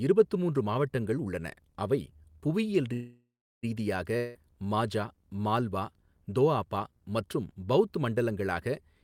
இருபத்து மூன்று மாவட்டங்கள் உள்ளன, அவை புவியியல் ரீதியாக மாஜா, மால்வா, தோஆபா மற்றும் பௌத் மண்டலங்களாக